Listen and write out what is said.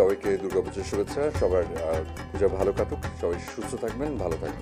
সবাইকে দুর্গাপূজার শুভেচ্ছা সবার পূজা ভালো কাটুক সবাই সুস্থ থাকবেন ভালো থাকবেন